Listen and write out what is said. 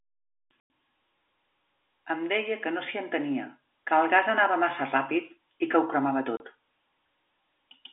Em deia que no s'hi entenia, que el gas anava massa ràpid i que ho cremava tot.